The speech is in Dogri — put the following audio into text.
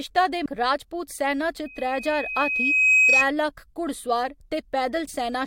फिरिश्ता दे राजपूत सैना च त्रै ज्हार हाथी, त्रै लक्ख घुड़सोआर ते पैदल सैना